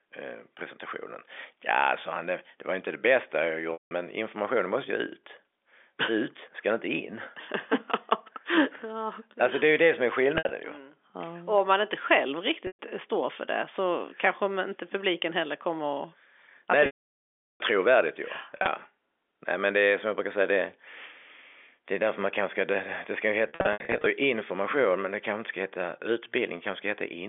eh, presentationen? Ja, sa han, det, det var inte det bästa jag gjort, men informationen måste ju ut. Ut, ska den inte in? Alltså det är ju det som är skillnaden ju. Mm. Och om man inte själv riktigt står för det så kanske inte publiken heller kommer att... Nej, det, trovärdigt ju. Ja. Nej, men det är som jag brukar säga, det det är därför man kanske ska, det, det ska heta, det heter ju information men det kanske inte ska heta utbildning, det kanske ska heta